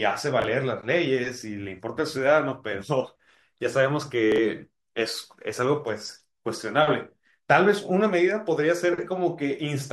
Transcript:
hace valer las leyes y le importa al ciudadano, pero ya sabemos que es, es algo, pues, cuestionable. Tal vez una medida podría ser como que